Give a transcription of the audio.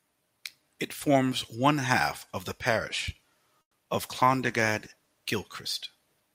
It forms one half of the parish of Clondegad-Kilchrist.